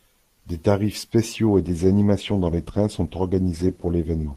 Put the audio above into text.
Des tarifs spéciaux et des animations dans les trains sont organisés pour l'événement.